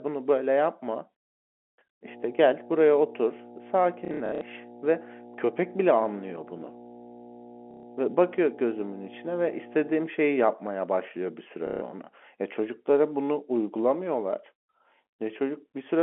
bunu böyle yapma. İşte gel buraya otur, sakinleş ve köpek bile anlıyor bunu. Ve bakıyor gözümün içine ve istediğim şeyi yapmaya başlıyor bir süre sonra. Ya çocuklara bunu uygulamıyorlar. Ya çocuk bir süre